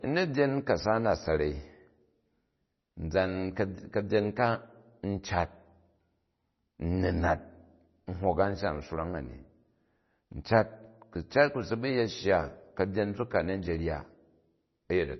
u̱ na̱byen ka̱sa na sa̱rei a̱nzan, ka̱nbyen ka u cat, ne ni nat, u hek a̱nsham swang ani. Ncat, ku cat si bu yet shya ka̱byan nzuk ka nigeriya a̱ yet